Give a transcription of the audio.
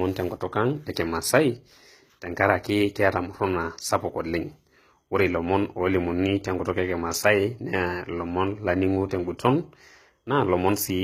tenketuk ang' e kimaasai tenkaraki keeta murruna sapuk oleng'. Ore ilomon oolimuni tenkutuk ekimaasai na ilomon laning'u teguton, na lomon sii